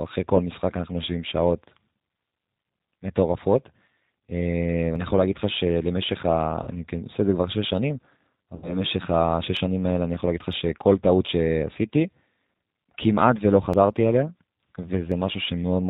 אחרי כל משחק אנחנו יושבים שעות מטורפות. Uh, ואני יכול להגיד לך שלמשך, ה... אני כאילו עושה את זה כבר שש שנים, למשך השש שנים האלה אני יכול להגיד לך שכל טעות שעשיתי, כמעט ולא חזרתי עליה, וזה משהו שמאוד